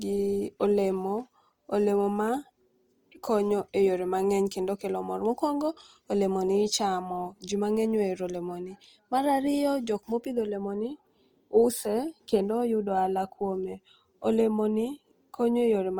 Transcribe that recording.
gi olemo .Olemo ma konyo eyore mangeny kendo kelo mor. Mokwongo olemoni ichamo jii mang'eny ohero olemni. Mar ariyo jok mopidho olemo ni use kendo yudo ohala kuome. Olemo ni konye yore